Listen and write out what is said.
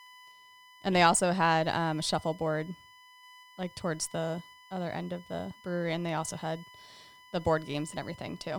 and they also had um, a shuffleboard like towards the other end of the brewery and they also had the board games and everything too